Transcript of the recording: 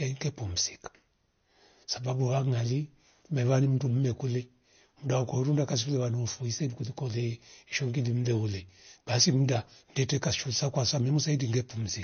ngaite pumzika sababu hangali meva mndu mmekule mdaokoru runda kaswile wanu fwise rikotikole shwangi ndimle ule basi runda ngete kashusakwa samume sairilia pumzika